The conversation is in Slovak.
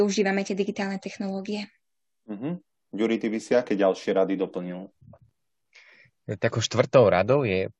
využívame tie digitálne technológie. Uh-huh. Juri, ty by si aké ďalšie rady doplnil? Takou štvrtou radou je